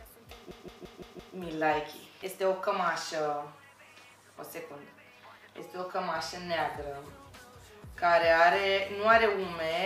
mi like. Este o cămașă, o secundă, este o cămașă neagră care are, nu are umeri